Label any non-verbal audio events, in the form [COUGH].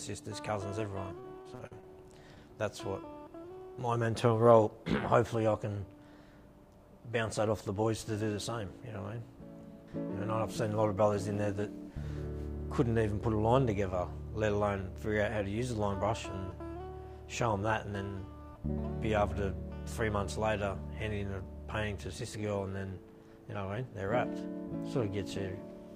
sisters, cousins, everyone. So that's what my mentor role, [CLEARS THROAT] hopefully I can bounce that off the boys to do the same, you know what I mean? You know, I've seen a lot of brothers in there that couldn't even put a line together, let alone figure out how to use a line brush and show them that and then be able to, three months later, hand in a painting to a sister girl and then, you know what I mean, they're wrapped. Sort of gets you,